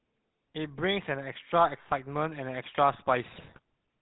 it brings an extra excitement and an extra spice